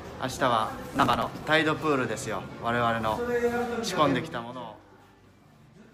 日は難波のタイドプールですよ我々の仕込んできたものを